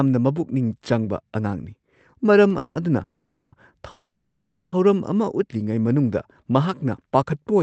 ꯃꯕꯨꯛꯅꯤꯡ ꯆꯪꯕ ꯑꯉꯥꯡꯅꯤ, ꯃꯔꯝ ꯑꯗꯨꯅ ꯊꯧꯔꯝ ꯑꯃ ꯎꯠꯂꯤꯉꯩ ꯃꯅꯨꯡꯗ ꯃꯍꯥꯛꯅ